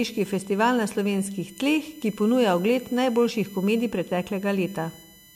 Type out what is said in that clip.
festival na slovenskih tleh, ki ponuja ogled najboljših komedij preteklega leta.